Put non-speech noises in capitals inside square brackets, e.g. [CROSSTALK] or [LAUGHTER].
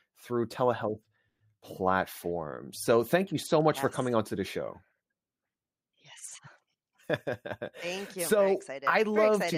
through telehealth platform. So thank you so much yes. for coming onto the show. Thank [LAUGHS] you. So i love to